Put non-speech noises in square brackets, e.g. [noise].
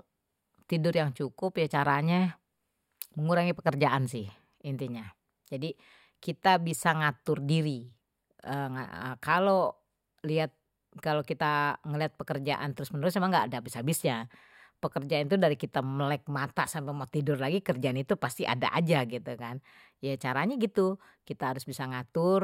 tidur yang cukup ya caranya mengurangi pekerjaan sih intinya jadi kita bisa ngatur diri [hesitation] kalau lihat kalau kita melihat pekerjaan terus-menerus emang nggak ada habis-habis ya pekerjaan itu dari kita melek mata sampai mau tidur lagi kerjaan itu pasti ada aja gitu kan ya caranya gitu kita harus bisa ngatur